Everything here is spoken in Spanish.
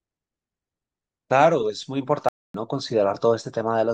Claro, es muy importante, ¿no? Considerar todo este tema de las